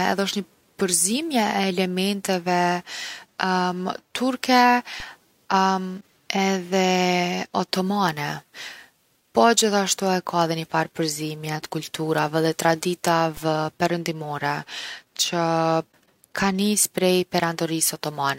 edhe osht ni përzimje e elementeve turke edhe otomane. Po gjithashtu e ka edhe nifar përzimje t’kulturave edhe traditave perëndimore që ka nis prej perandorise Otomane.